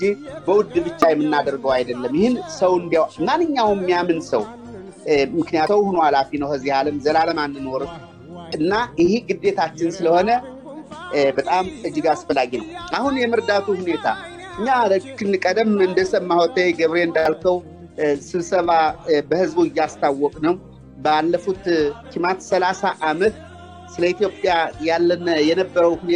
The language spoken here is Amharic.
በውድ ብቻ የምናደርገው አይደለም። ይህን ሰው እንዲያው ማንኛውም የሚያምን ሰው ምክንያቱም ሰው ሆኖ ኃላፊ ነው ከዚህ ዓለም ዘላለም አንኖርም እና ይህ ግዴታችን ስለሆነ በጣም እጅግ አስፈላጊ ነው። አሁን የመርዳቱ ሁኔታ እኛ ረክን ቀደም እንደሰማሁት ገብሬ እንዳልከው ስብሰባ በህዝቡ እያስታወቅ ነው። ባለፉት ኪማት 30 ዓመት ስለ ኢትዮጵያ ያለን የነበረው ሁኔታ